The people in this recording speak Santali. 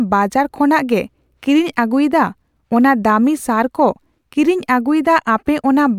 ᱵᱟᱲᱟᱨ ᱠᱷᱚᱱᱟᱜᱯᱮ ᱠᱤᱨᱤᱧ ᱟᱹᱜᱩᱭᱮᱫᱟ ᱚᱱᱟ ᱫᱟᱢᱤ ᱥᱟᱨᱠᱚ ᱠᱤᱨᱤᱧ ᱟᱹᱜᱩᱭᱮᱫᱟ ᱟᱯᱮ ᱚᱱᱟ